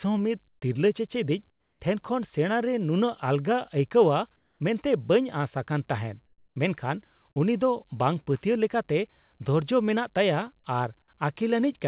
ᱢᱤᱫ ᱛᱤᱨᱞᱟᱹ ᱪᱮᱪᱮᱫᱤᱡᱽ ᱴᱷᱮᱱ ᱠᱷᱚᱱ ᱥᱮᱸᱲᱟ ᱨᱮ ᱱᱩᱱᱟᱹᱜ ᱟᱞᱜᱟ ᱟᱹᱭᱠᱟᱹᱣᱟᱹ ᱢᱮᱱᱛᱮ ᱵᱟᱹᱧ ᱟᱸᱥ ᱟᱠᱟᱱ ᱛᱟᱦᱮᱸᱜ, ᱢᱮᱱᱠᱷᱟᱱ ᱩᱱᱤ ᱫᱚ ᱵᱟᱝᱼᱯᱟᱹᱛᱭᱟᱹᱣ ᱞᱮᱠᱟᱛᱮ ᱫᱷᱳᱨᱡᱳ ᱢᱮᱱᱟᱜ ᱛᱟᱭᱟ ᱟᱨ ᱟᱹᱠᱤᱞᱟᱹᱱᱤᱡ